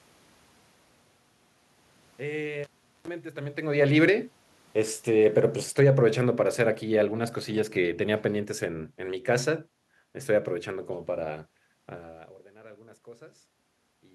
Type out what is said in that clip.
Eh, realmente, también tengo día libre, este, pero pues estoy aprovechando para hacer aquí algunas cosillas que tenía pendientes en, en mi casa. Estoy aprovechando como para ah, ordenar algunas cosas